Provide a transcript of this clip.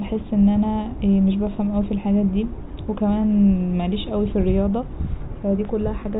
بحس إن أنا مش بفهم أوي في الحاجات دي وكمان مليش أوي في الرياضة فا دي كلها حاجات